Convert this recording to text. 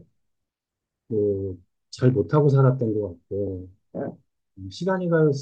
그, 잘 못하고 살았던 것 같고, 응, 시간이 갈수록